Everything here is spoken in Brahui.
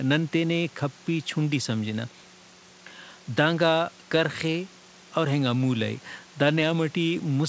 نن تینے کپی چُنڈی سمجھنہ۔ دانگا کرخ اے اور اینگا مولہ اے دا نیام ٹی